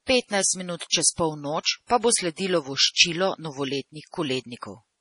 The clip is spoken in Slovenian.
Petnajst minut čez polnoč pa bo sledilo voščilo novoletnih kolednikov.